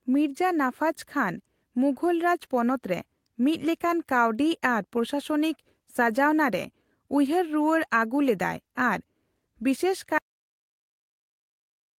ᱢᱤᱨᱡᱟ ᱱᱟᱯᱷᱟᱡᱽ ᱠᱷᱟᱱ ᱢᱩᱷᱚᱞ ᱨᱟᱡᱽ ᱯᱚᱱᱚᱛ ᱨᱮ ᱢᱤᱫ ᱞᱮᱠᱟᱱ ᱠᱟᱹᱣᱰᱤ ᱟᱨ ᱯᱨᱚᱥᱟᱥᱚᱱᱤᱠ ᱥᱟᱡᱟᱣᱱᱟ ᱨᱮ ᱩᱭᱦᱟᱹᱨᱮ ᱨᱩᱣᱟᱹᱲ ᱟᱹᱜᱩ ᱞᱮᱫᱟᱭ ᱟᱨ ᱵᱤᱥᱮᱥᱠᱟᱭᱛᱮ